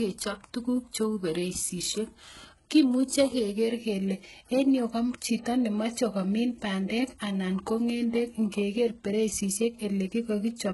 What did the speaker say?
kechob tuguuk cheu beresisiek. Kimuche kegeer kele en ireyu ko chito nemoche komiin bandek ana ko ngendek ingekeer beresisiek olekokichoptoo